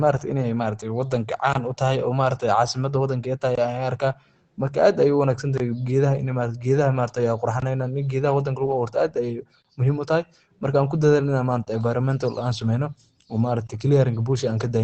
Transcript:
amah disaan ee maaragtay wadanga can u tahay oo maaragtay casimada wadanga Kenya Aya halkan ka arkah marka aad Aya u wanagsantahay keethaha ini maaragtay Qurax saneynayin Geetha wadanga lagu abuurtoh aad ba muhim u tahay marka an kudathalnoo environmental aan sameeynoh oo maaragtay clearing bush AA kadanynoh